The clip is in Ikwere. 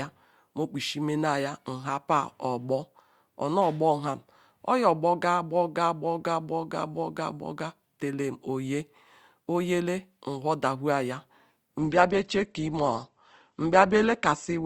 mokpushirn eya nhappur ogbor onu ogbor ham oyor gborrga gbor tela oye oyple nuhoda who ya nbia bealekasi